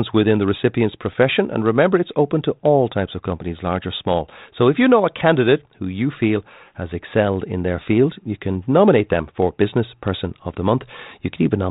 within the recipient's profession. And remember, it's open to all types of companies, large or small. So if you know a candidate who you feel has excelled in their field, you can nominate them for Business Person of the Month. You can even